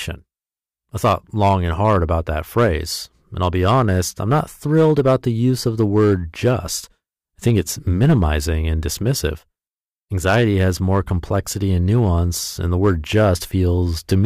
I thought long and hard about that phrase, and I'll be honest, I'm not thrilled about the use of the word just. I think it's minimizing and dismissive. Anxiety has more complexity and nuance, and the word just feels